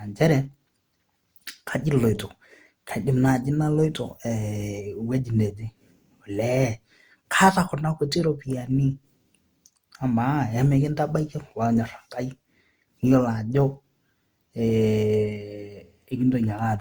nchere kaji iloito, kaidim nai naloito ewueji nejee? Olee kaata kuna kuti ropiani amaa emilintabaiki olonyor Enkai niyiolo ajo kekintoki ake atum